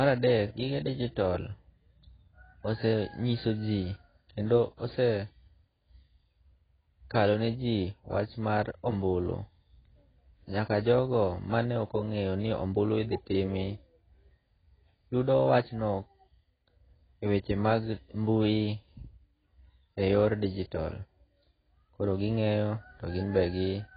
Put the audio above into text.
Maradek gige digital osenyisoji kendo ose kaloneji wach mar ombulu nyaka jogo mane okonge'yo ni ombulu ithi timi yudo wachno e weche mag mbui e yor digital, koro ginge'yo to gimbe gi.